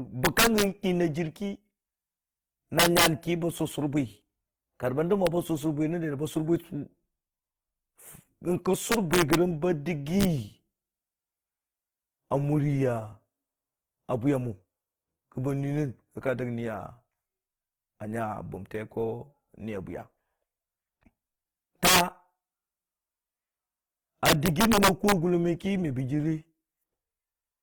bɨkkangəng kin na jir ki, na nyang ki bə sʊrsʊr bwi kar bə dəb mo bə sʊrsʊr bwi nən den, n'kə sʊrbwi gərəng ba dəggi a bwiya mo kə ba nʊi nən kə ka dəg ni a nya bʊmte ko ni ya bwiya Taa a dəggi nən na kʊr a gʊllomi ki me bə jire